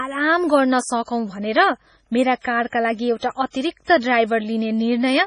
आराम गर्न सकौँ भनेर मेरो कारका लागि एउटा अतिरिक्त ड्राइभर लिने निर्णय